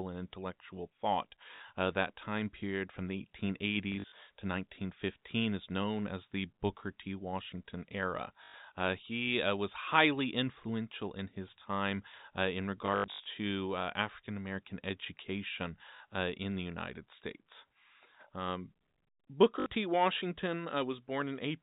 and intellectual thought. Uh, that time period from the 1880s to 1915 is known as the Booker T. Washington era. Uh, he uh, was highly influential in his time uh, in regards to African American education in the United States. Um, Booker T. Washington was born in April